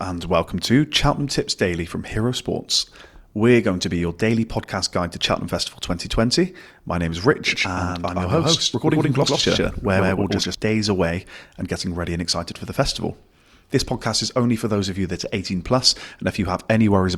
and welcome to Cheltenham Tips Daily from Hero Sports. We're going to be your daily podcast guide to Cheltenham Festival 2020. My name is Rich and I'm your host, recording from Gloucestershire, where we're all just days away and getting ready and excited for the festival. This podcast is only for those of you that are 18 plus, and if you have any worries